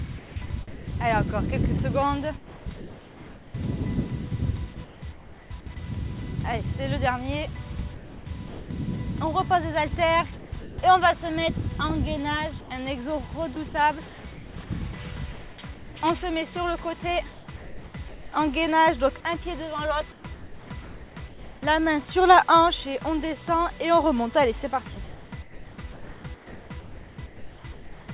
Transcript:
Allez encore quelques secondes. Allez, c'est le dernier. On repose les haltères et on va se mettre en gainage, un exo redoutable. On se met sur le côté en gainage, donc un pied devant l'autre. La main sur la hanche et on descend et on remonte. Allez, c'est parti.